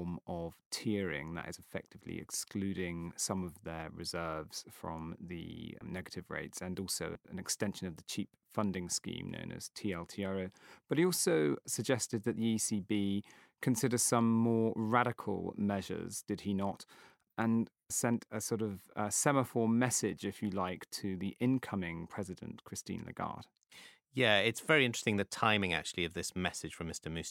of tiering, that is effectively excluding some of their reserves from the negative rates, and also an extension of the cheap funding scheme known as TLTRO. But he also suggested that the ECB consider some more radical measures, did he not? and sent a sort of uh, semaphore message, if you like, to the incoming president, Christine Lagarde. Yeah, it's very interesting the timing actually of this message from Mr.